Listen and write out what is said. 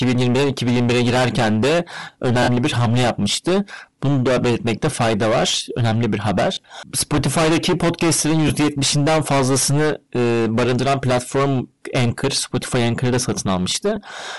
2020'den 2021'e girerken de önemli bir hamle yapmıştı. Bunu da belirtmekte fayda var. Önemli bir haber. Spotify'daki podcastlerin %70'inden fazlasını e, barındıran platform Anchor, Spotify Anchor'ı da satın almıştı.